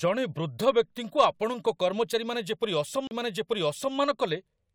ଜଣେ ବୃଦ୍ଧ ବ୍ୟକ୍ତିଙ୍କୁ ଆପଣଙ୍କ କର୍ମଚାରୀମାନେ ଯେପରି ଅସମ୍ମାନ କଲେ,